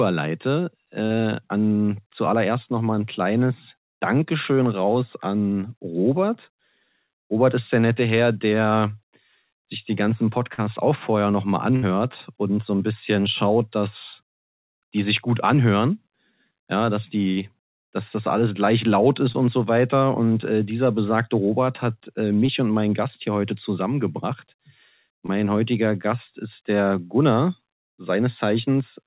überleite. Äh, an, zuallererst nochmal ein kleines Dankeschön raus an Robert. Robert ist der nette Herr, der sich die ganzen Podcasts auch vorher nochmal anhört und so ein bisschen schaut, dass die sich gut anhören. Ja, dass die, dass das alles gleich laut ist und so weiter. Und äh, dieser besagte Robert hat äh, mich und meinen Gast hier heute zusammengebracht. Mein heutiger Gast ist der Gunnar seines Zeichens